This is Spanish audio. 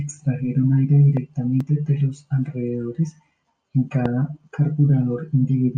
extrajeron aire directamente de los alrededores en cada carburador individual.